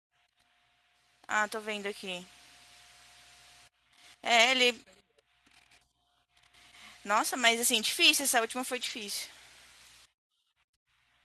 Ah, tô vendo aqui. É, ele. Nossa, mas assim, difícil. Essa última foi difícil.